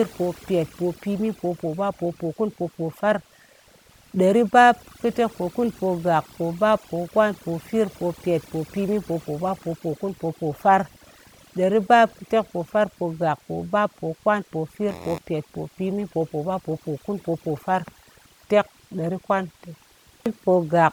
popet, popimi, popobap, popokun, popofar. Ɗeribapkɨtekpokunpogak, pobap, pokwan, pofir, popet, popimi, popobap, popokun, popofar, ɗeribapkɨtekpofarpogak, pobap, pokwan, pofir, popet, popimi, popobap, popokun, popofar, tek, ɗerikwan. Pogak,